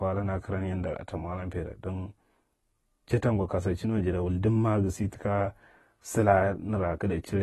alan a karan yanda ta mwa lan paida, don jatta ngwa kasarchin wa jada wul dimma ga sa taka salla nara kigta chiri